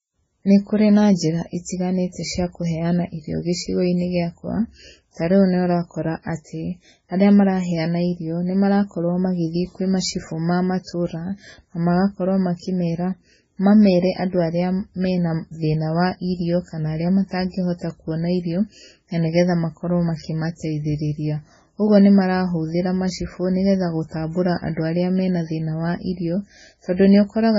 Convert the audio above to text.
Nĩ kũrĩ na njĩra itiganĩte cia kũheyana irio gĩcigo-inĩ gĩakwa, tarĩu nĩ ũrakora atĩ arĩa maraheyana irio, nĩ marakorwo magĩthiĩ kwĩ macibũ ma matũra, na magakorwo makĩmera mamere andũ arĩa mena thĩna wa irio, kana arĩa matangĩhota kuona irio, na nĩgetha makorwo makĩmateithĩrĩria, ũguo nĩ marahũthĩra macibũ, nĩgetha gũtambũra andũ arĩa mena thĩna wa irio, tondũ nĩ ũkoraga